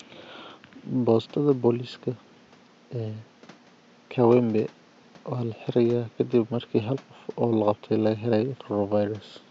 Boostada booliiska ee kawempe waa la xirayaa ka dib markii hal qof oo la qabtay laga helay coronavirus.